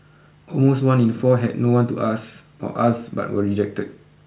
almost one in four had no one to ask or ask but were rejected